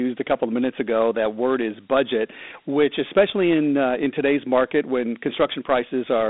used a couple of minutes ago. That word is budget which especially in uh, in today's market when construction prices are